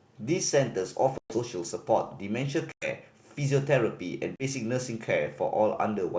these centres offer social support dementia care physiotherapy and basic nursing care for all under one